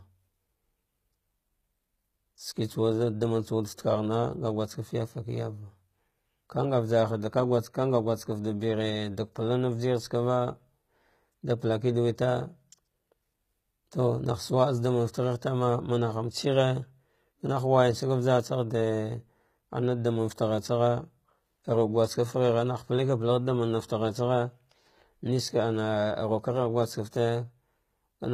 shinke wud, damandsawude fa te kagha nga guskufu yafva kanja vaja, kanga guskefte da bere dag palani vijirtsa kava, da palaki da wata to naisauwa azdamda fateghe tama, manah matse gha ka warsage vajartsaghe de and de damang fate ghartsaghen ruk guskefte gheghe patek apalaghe damand fate ghar tsaghe ruka guskefte gheghe